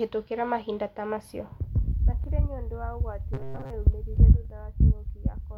ĩrahĩtũkĩra mahinda ta macio. Makĩria nĩ ũndũ wa ũgwati ũrĩa ũreyumĩririe thutha wa kĩng'ũki gĩa